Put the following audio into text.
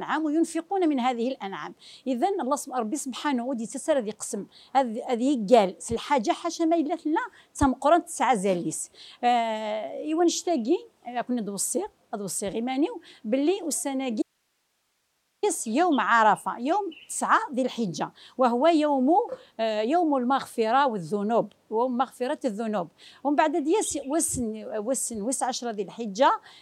الأنعام وينفقون من هذه الأنعام إذا الله ربي سبحانه ودي تسر ذي قسم هذه قال الحاجة حاشا ما إلا لنا تمقرن تسعة زاليس آه إيوا نشتاقي كنا دوصيغ الصيغ إيماني باللي والسناقي ذيس يوم عرفه يوم تسعة ذي الحجه وهو يوم آه، يوم المغفره والذنوب ومغفرة الذنوب ومن بعد ديس وسن وسن وس عشرة ذي الحجة